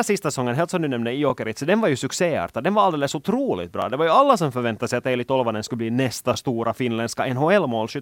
sista säsongen, helt som du nämnde, Jokerits, den var ju succéartad. Den var alldeles otroligt bra. Det var ju alla som förväntade sig att Eli Tolvanen skulle bli nästa stora finländska NHL-målskytt